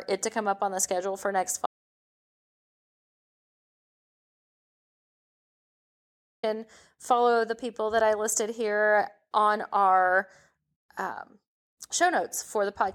it to come up on the schedule for next can follow the people that I listed here on our um, show notes for the